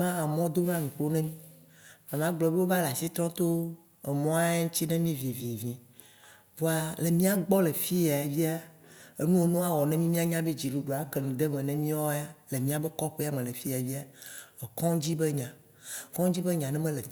gbã emɔ dona nuƒo ne mì, voa magblɔ be wova le asi trɔm to emɔa ya ŋti ne mì vivivi, vɔa le mìɔ mìa gbɔ le fiya ya via, enuwo ne wo awɔ ne mì ye mìa nya be dziɖuɖua ke ne deme ne mìɔ wo ya le mìabe kɔƒeame le fiya via, ye nye kɔŋdzi be nya. Kɔŋdzi be nya ne mele teƒe